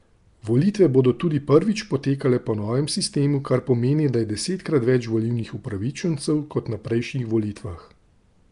Volitve bodo tudi prvič potekale po novem sistemu, kar pomeni, da je desetkrat več volilnih upravičencev kot na prejšnjih volitvah.